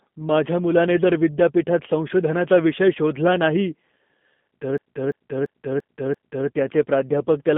माझ्या मुलाने जर विद्यापीठात संशोधनाचा विषय शोधला नाही, तर त्याचे प्राध्यापक त्याला रेफरन्स देऊ शकणार नाहीत